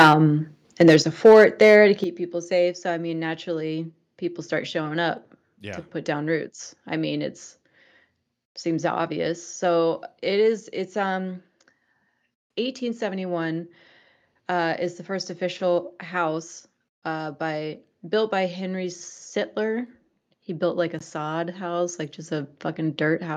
Um, and there's a fort there to keep people safe. So, I mean, naturally people start showing up yeah. to put down roots. I mean, it's seems obvious. So it is, it's, um, 1871 uh, is the first official house uh, by built by Henry Sitler, he built like a sod house, like just a fucking dirt